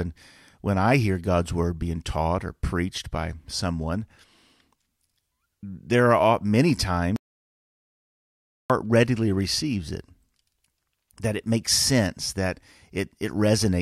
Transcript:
when I hear God's word being taught or preached by someone, there are many times heart readily receives it that it makes sense, that it, it resonates